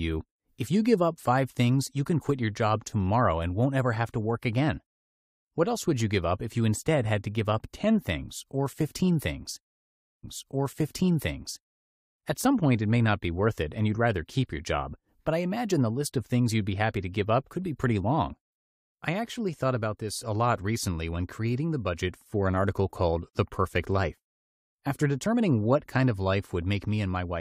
you, if you give up five things, you can quit your job tomorrow and won't ever have to work again? What else would you give up if you instead had to give up 10 things or 15 things? At some point, it may not be worth it and you'd rather keep your job, but I imagine the list of things you'd be happy to give up could be pretty long. I actually thought about this a lot recently when creating the budget for an article called The Perfect Life. After determining what kind of life would make me and my wife